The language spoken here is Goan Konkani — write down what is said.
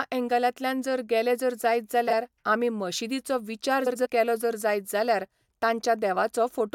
ऍंगलातल्यान जर गेले जर जायत जाल्यार आमी मशीदीचो विचार जर केलो जर जायत जाल्यार तांच्या देवाचो फोटो